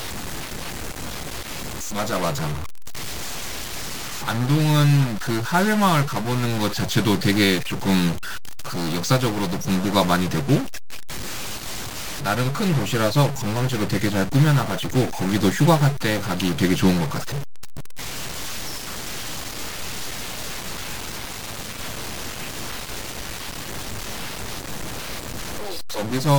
맞아, 맞아. 안동은 그 하회마을 가보는 것 자체도 되게 조금 그 역사적으로도 공부가 많이 되고 나름 큰 도시라서 관광지로 되게 잘 꾸며놔가지고 거기도 휴가 갈 때 가기 되게 좋은 것 같아. 거기서